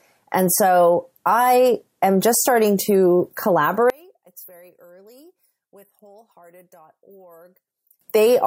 And so I am just starting to collaborate. It's very early with wholehearted.org. They